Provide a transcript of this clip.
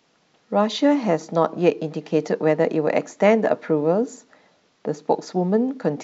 Russia has not yet indicated whether it will extend the approvals the spokeswoman